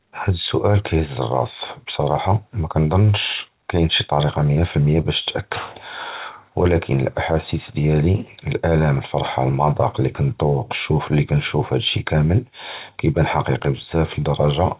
וַחְד סוּאַל כִּיַּהִז הַרַאס, בְּסַרַחָה מַא כּנְצַנּ כָּאן שִי טְרִיקָה מִיַה פִי הַמִּיַה בַּשּׁ תְּנַתַּאכְּדוּ, וְלָקִין הַאַחַאסִיס דִיָּאלְנָא, הָאַלְמּ, הַפְרְחָה, הַמַּזַּאק לִי כּנְדּוּק, הַשּׁוּף לִי כּנְשּׁוּף, הַדָּא שִׁי כּוּלּ, כִּיַּבַּאן חַקִּיקִי בְּזַבַּא לִדַרַגָּה